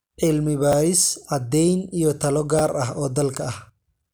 Cilmi-baaris, caddayn iyo talo gaar ah oo dalka ah.